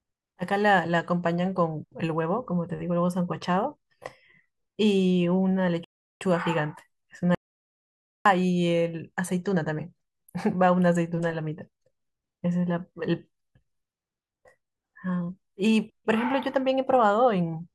Acá la, la acompañan con el huevo, como te digo, el huevo sancochado, y una lechuga gigante. Es una Ah, y el aceituna también. Va una aceituna a la mitad. Esa es la... el- ah. Y, por ejemplo, yo también he probado en,